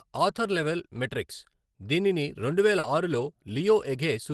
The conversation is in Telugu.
Author level metrics. దీనిని రెండువేల ఆరులో లియో ఎఘే